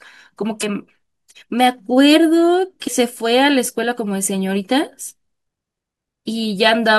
Como que me acuerdo que se fue a la escuela como de señoritas y ya andaba